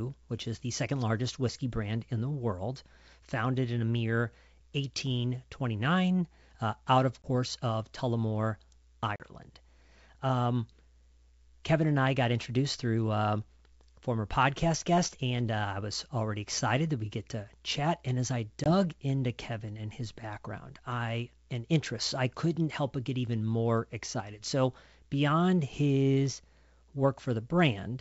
which is the second largest whiskey brand in the world, founded in a mere 1829 uh, out of course of Tullamore, Ireland. Um, Kevin and I got introduced through a uh, former podcast guest, and uh, I was already excited that we get to chat. And as I dug into Kevin and his background, I and interests, I couldn't help but get even more excited. So beyond his work for the brand,